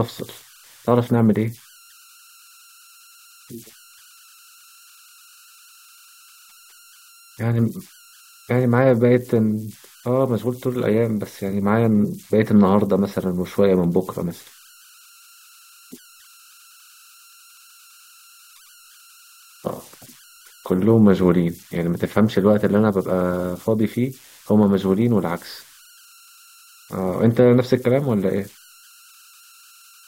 افصل تعرف نعمل ايه يعني يعني معايا بقيت ال- اه مشغول طول الايام بس يعني معايا بقيت النهارده مثلا وشويه من بكره مثلا اه كلهم مشغولين يعني ما تفهمش الوقت اللي انا ببقى فاضي فيه هما مشغولين والعكس اه انت نفس الكلام ولا ايه